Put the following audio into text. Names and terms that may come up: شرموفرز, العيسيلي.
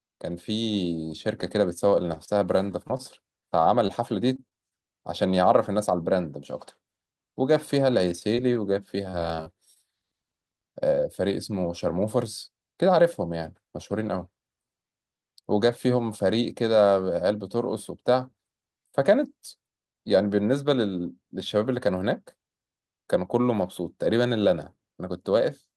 كان في شركة كده بتسوق لنفسها براند في مصر فعمل الحفلة دي عشان يعرف الناس على البراند مش اكتر وجاب فيها العيسيلي وجاب فيها آه، فريق اسمه شرموفرز كده عارفهم يعني مشهورين قوي وجاب فيهم فريق كده عيال بترقص وبتاع فكانت يعني بالنسبة لل... للشباب اللي كانوا هناك كانوا كله مبسوط تقريبا إلا أنا أنا كنت واقف